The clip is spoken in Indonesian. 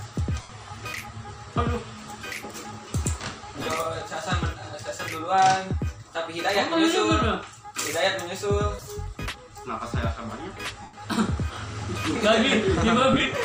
aduh yo casan casan duluan tapi hidayat menyusul hidayat menyusul kenapa saya kamarnya lagi dibagi kalau